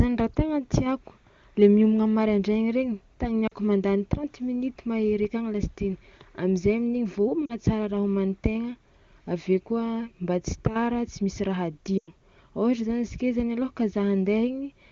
zany raha tegna tiàko le miomagna maraindraina regny tanimiàko mandany trente minutes mahery akagny lasteny am'zay amin'igny voahomagna tsara raha homanin-tegna avy eo koa mba tsy tara tsy misy raha adino, ôhatra zany izy ke zany alôhaka za andeha igny